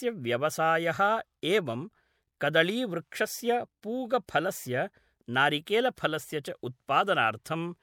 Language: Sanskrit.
व्यवसायः एवं कदळीवृक्षस्य पूगफलस्य नारिकेलफलस्य च उत्पादनार्थं